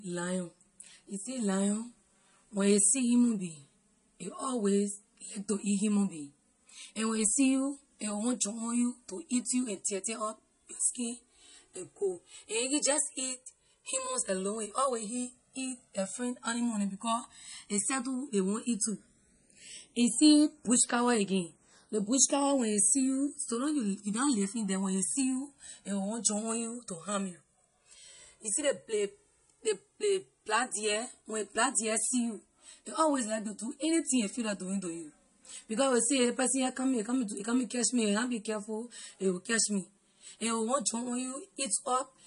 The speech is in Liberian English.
lion you see lion when a see human being a always like to eat human being and when a see you a will want jump on you to eat you and tear tear up your skin and go and a can’t just eat human alone a always he eat la friend animal neh because a seh too ley want eat too you see bush cow again ley bush cow when a see you so long you you na living the when a see you a will want jump on you to harm you you see ley ley ley ley black deer when black deer see you a always like to do anything a feel like doing to you because a will say ley person here coming ley coming do ley coming catch me a na be careful a will catch me and a will want jump on you eat up